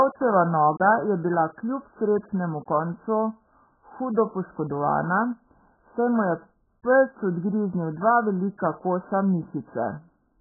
Plavalčeva noga je bila kljub srečnemu koncu hudo poškodovana, saj mu je pes odgriznil dva velika kosa mišice.